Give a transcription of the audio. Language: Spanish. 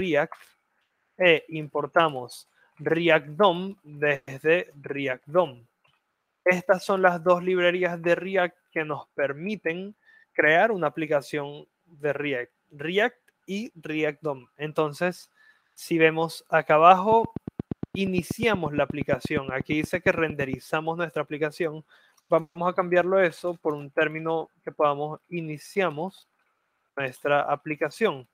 React e importamos React DOM desde React DOM. Estas son las dos librerías de React que nos permiten crear una aplicación de React, React y React DOM. Entonces, si vemos acá abajo, iniciamos la aplicación. Aquí dice que renderizamos nuestra aplicación. Vamos a cambiarlo eso por un término que podamos iniciamos nuestra aplicación.